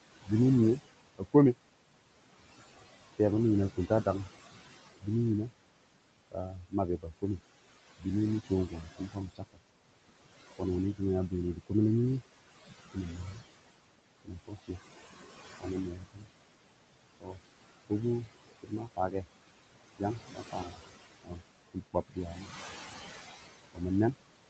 bimin nyɔ kɔmɛ tɛɛ bwn niyɔ a kusnta dang binun nɪyɛ mɛbɛbɛ a kɔmɛ bɪnɪ mɪ shɔkang tɪm kɔnni chattɔ kʊn wum a bɛɛn dɪ kwɛn lɛɛng kinɛ mang nɪ kina fuk shɪrr kʊn na nɛkikan kud kɔbʊs shɪdɔ mɪ fan kɛ yang kud kɔb diyɛ wush wɔ kʊn mɪ nɛn